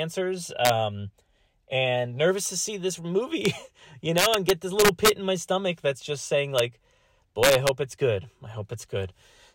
answers. Um, and nervous to see this movie, you know, and get this little pit in my stomach that's just saying like, boy, I hope it's good. I hope it's good.